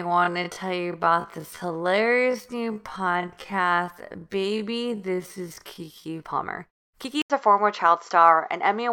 want to tell you about this hilarious new podcast, Baby, This is Keke Palmer. Keke is a former child star, an Emmy Award winning actress, singer, producer, and Virgo.